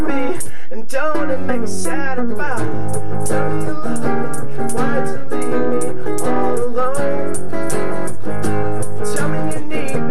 be And don't it make me sad about it Tell me alone Why'd you leave me all alone? Tell me you need